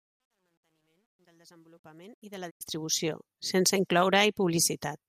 S'ocupa del manteniment, del desenvolupament i de la distribució, sense incloure-hi publicitat.